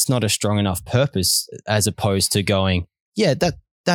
not a strong enough purpose as opposed to going, yeah, that that's